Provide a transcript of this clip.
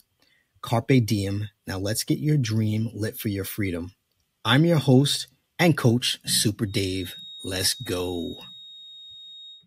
Carpe diem. Now let's get your dream lit for your freedom. I'm your host and coach, Super Dave. Let's go.